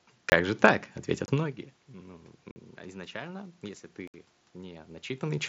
Как же так? Ответят многие. Ну, а изначально, если ты не начитанный